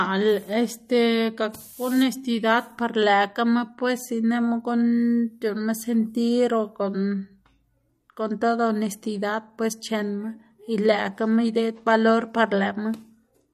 naꞌ este gak onestidad par lëꞌkama pues ineꞌma guꞌn c̲h̲uꞌnnma sentir o guꞌn kon todo onestidad pues chenma, y lëꞌkama ideꞌd valor par lëꞌma.